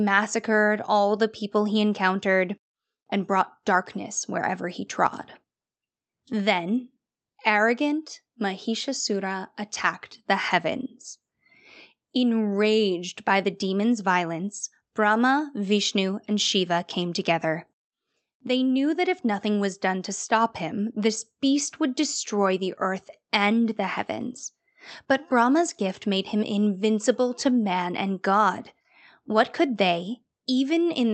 massacred all the people he encountered and brought darkness wherever he trod. Then, arrogant Mahishasura attacked the heavens. Enraged by the demon's violence, Brahma, Vishnu, and Shiva came together. They knew that if nothing was done to stop him, this beast would destroy the earth and the heavens. But Brahma's gift made him invincible to man and God. What could they, even in